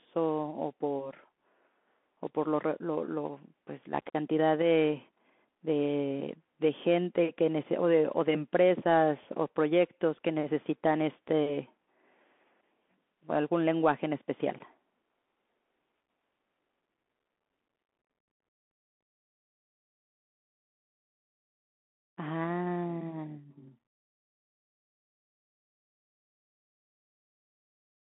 o por, o por lo, re- lo- lo, pues la cantidad de, de, de gente que nece- o de, o de empresas o proyectos que necesitan este, algún lenguaje en especial. Ah,